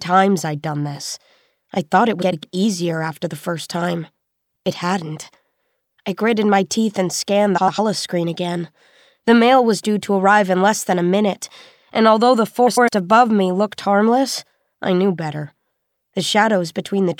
times I'd done this. I thought it would get easier after the first time. It hadn't. I gritted my teeth and scanned the holoscreen again. The mail was due to arrive in less than a minute, and although the forest above me looked harmless, I knew better. The shadows between the